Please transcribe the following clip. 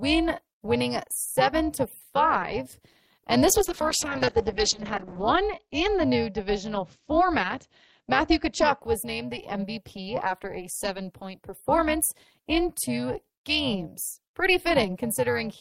win, winning 7 to 5. And this was the first time that the division had won in the new divisional format. Matthew Tkachuk was named the MVP after a 7-point performance in two games. Pretty fitting considering